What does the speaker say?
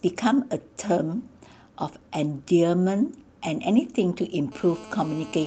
become A term of endearment and anything to improve communications